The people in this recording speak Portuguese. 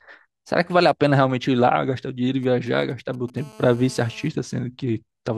será que vale a pena realmente ir lá, gastar o dinheiro, e viajar, gastar meu tempo pra ver esse artista, sendo que talvez